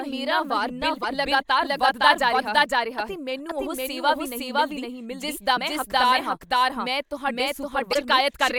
ਮੇਰਾ ਮਹੀਨਾਵਾਰ ਬਿੱਲ ਲਗਾਤਾਰ ਵਧਦਾ ਜਾ ਰਿਹਾ ਹੈ, ਅਤੇ ਮੈਨੂੰ ਉਹ ਸੇਵਾ ਵੀ ਨਹੀਂ ਮਿਲਦੀ ਜਿਸ ਦਾ ਮੈਂ ਹੱਕਦਾਰ ਹਾਂ। ਮੈਂ ਤੁਹਾਡੇ ਸੁਪਰਵਾਈਜ਼ਰ ਸ਼ਿਕਾਇਤ ਕਰ